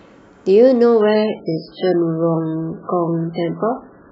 do you know where is Zhen Ren Gong Temple